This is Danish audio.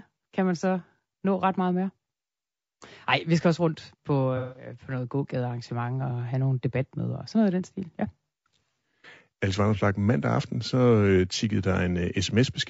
Kan man så nå ret meget mere? Nej, vi skal også rundt på, øh, på noget arrangement og have nogle debatmøder og sådan noget i den stil, ja. Alex Vandopslag, mandag aften, så øh, tikkede der en øh, sms-besked